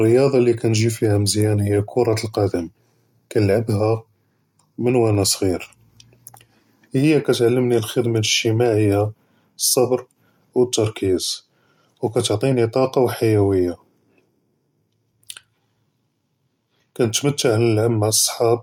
אֶלְרִיַּاضָה לִי כַּאנְגִ'יב פִיהָ מְזְיַאן הִי כֻּרַת אֶלְקַדָּם, כַּאנְלַעֵבְּהָ מִן אָנַא ṣְغִיר, הִי כַּאתְעַלְמִי אֶלְחְ'דְמָה אֶלְאִגְתִ'מָاعִיָה, אֶלְصְּבְּר וְאֶלְתַּרְכִּיז, וְכַאתְעְטִינִי טַאקַּה וְחַיּוּיָה, כַּאנְתְמַתַּע נְלַעֵב מַעַּ Ṣְחַאב